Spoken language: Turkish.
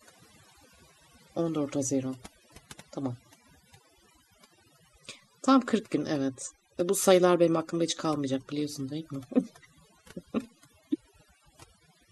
14 Haziran. Tamam. Tam kırk gün evet. E, bu sayılar benim aklımda hiç kalmayacak biliyorsun değil mi?